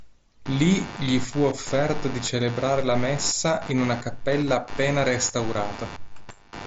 Lì gli fu offerto di celebrare la messa in una cappella appena restaurata.